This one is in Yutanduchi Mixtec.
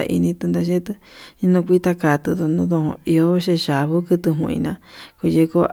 tuvainitu ndaye'e ndo inukuita katuu ndunuu ndo iho yeyanguo kutuu noina nduyiko